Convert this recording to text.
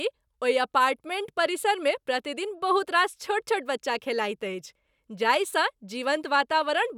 ओहि अपार्टमेंट परिसरमे प्रतिदिन बहुत रास छोट छोट बच्चा खेलाइत अछि, जाहिसँ जीवन्त वातावरण